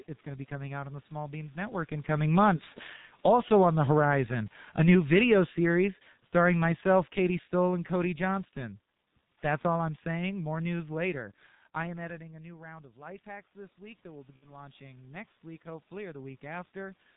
it's going to be coming out on the Small Beans Network in coming months. Also on the horizon, a new video series starring myself, Katie Stoll, and Cody Johnston. That's all I'm saying. More news later. I am editing a new round of life hacks this week that will begin launching next week, hopefully, or the week after.